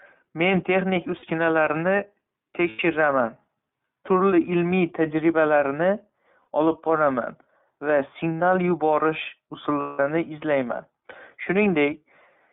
Men texnik uskunalarni tekshiraman, turli ilmiy tajribalarni olib boraman va singnal yuborish usullarini izlayman. Shuningdek,